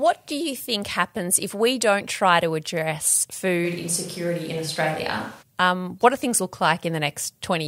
What do you think happens if we don't try to address food insecurity in Australia? Um, what do things look like in the next 20